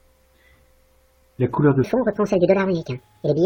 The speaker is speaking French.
La couleur de fond reprend celle du dollar américain et les billets